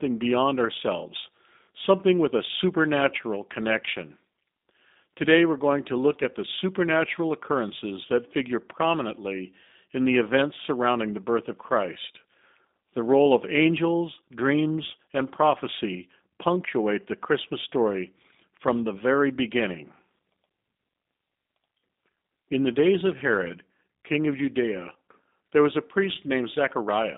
beyond ourselves, something with a supernatural connection. Today we're going to look at the supernatural occurrences that figure prominently in the events surrounding the birth of Christ. The role of angels, dreams, and prophecy punctuate the Christmas story from the very beginning. In the days of Herod, king of Judea, there was a priest named Zachariah.